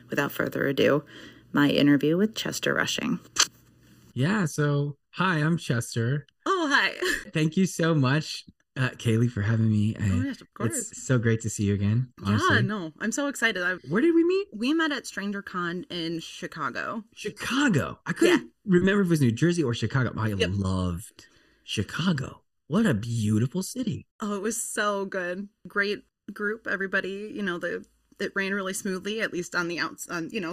without further ado, my interview with Chester Rushing. Yeah. So, hi, I'm Chester. Oh, hi. Thank you so much, uh, Kaylee, for having me. I, oh, yes, of course. It's so great to see you again. Honestly. Yeah, no, I'm so excited. I, Where did we meet? We met at StrangerCon in Chicago. Chicago. I couldn't yeah. remember if it was New Jersey or Chicago. I yep. loved Chicago. What a beautiful city. Oh, it was so good. Great group everybody you know the it ran really smoothly, at least on the outs, on you know